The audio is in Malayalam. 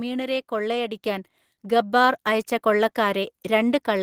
ഗ്രാമീണരെ കൊള്ളയടിക്കാൻ ഗബ്ബാർ അയച്ച കൊള്ളക്കാരെ രണ്ട്